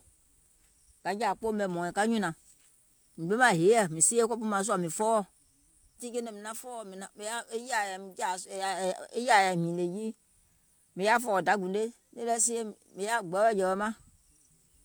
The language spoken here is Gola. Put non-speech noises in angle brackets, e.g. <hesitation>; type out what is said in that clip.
ka jȧȧ kpoò mɛ̀ hmɔ̀ɔ̀iŋ ka nyùnȧŋ, mìŋ ɓemȧŋ heiɛ̀ mìŋ sia kɔpù maŋ sùȧ mìŋ fɔɔwɔ̀, tiŋ jeiŋ ne, <hesitation> e yȧȧ yȧìm hìnìè jii mìŋ yaȧ fɔ̀ɔ̀wɔ̀ da gùne, mìŋ yaȧ gbɛɛwɛ̀jɛ̀wɛ̀ maŋ,